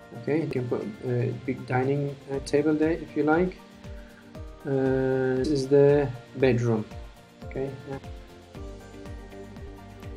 okay this can put a big dining uh, table there if you like and is the bedroom okay and